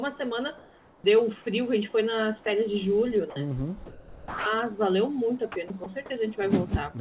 uma semana, deu frio, a gente foi nas férias de julho, né? Uhum. Mas valeu muito a pena, com certeza a gente vai voltar.